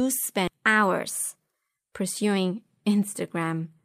spend hours pursuing Instagram,